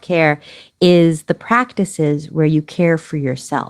self-care is the practices where you care for yourself,